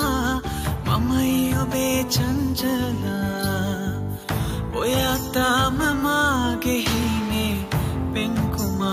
මමයි ඔබේ චංචලා ඔයා තාම